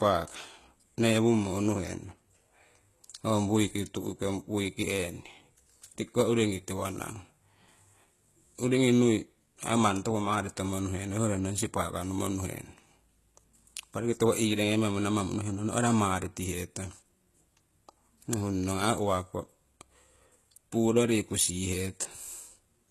sipaka newungmo unuhenong ong week tu'ki ong weekeni tikiko uriingi tiwoninang uriingi nui aii manni toku maritomo nuhenong hoi yori nong sipaka numo nuhenong. Impah roki tiwo ii'rogemamo namamo unnuhenong noora maritimo tuhetong nohunno ai uwakko puuro riku sihetong